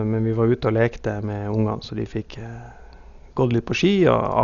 Men vi var ute og lekte med ungene så de fikk gått litt på ski og